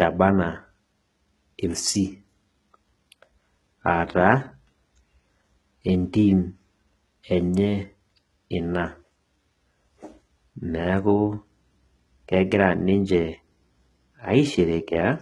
Shabana Fc,ataa, entim enye ina. Neeku kegira ninche aisherekea,